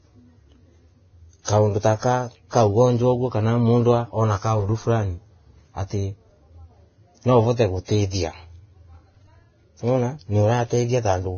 kandu ta ga kaugonjwa uguo kana kandu Fulani naurote gutethia, niwona na gutethia tondu